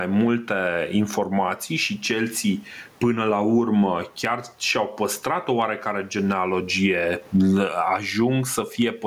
multe informații și celții până la urmă chiar și-au păstrat o oarecare genealogie, ajung să fie